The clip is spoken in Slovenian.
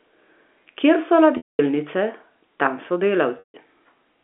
Kjer so ladjedelnice, tam so delavci.